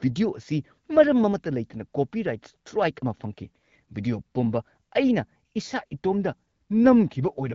Video ꯑꯁꯤ ꯃꯔꯝ ꯑꯃꯠꯇ ꯂꯩꯇꯅ ꯀꯣꯄꯤꯔꯥꯏꯠ ꯁ꯭ꯇ꯭ꯔꯥꯏꯛ ꯑꯃ ꯐꯪꯈꯤ꯫ ꯚꯤꯗꯤꯑꯣ ꯄꯨꯝꯕ ꯑꯩꯅ ꯏꯁꯥ-ꯏꯇꯣꯝꯗ ꯅꯝꯈꯤꯕ ꯑꯣꯏꯔꯕꯁꯨ꯫